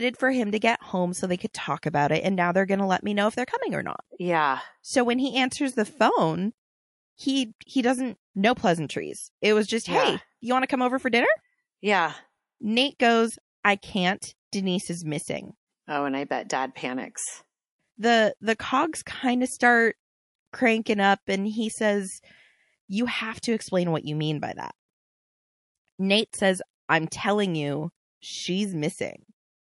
for him to get home so they could talk about it. And now they're going to let me know if they're coming or not. Yeah. So when he answers the phone, he he doesn't know pleasantries. It was just, yeah. hey, you want to come over for dinner? Yeah. Nate goes, I can't. Denise is missing. Oh, and I bet dad panics. The the cogs kind of start cranking up and he says, You have to explain what you mean by that. Nate says, I'm telling you, she's missing.